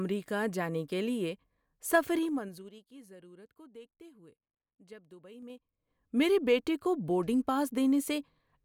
امریکہ جانے کے لیے سفری منظوری کی ضرورت کو دیکھتے ہوئے جب دبئی میں میرے بیٹے کو بورڈنگ پاس دینے سے